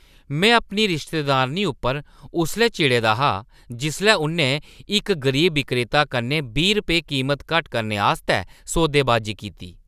मैं अपनी रिश्तेदारनी उप्पर उसलै चिड़े दा हा जिसलै उʼन्नै इक गरीब विक्रेता कन्नै बीह् रपेऽ कीमत घट्ट करने आस्तै सौदेबाजी कीती।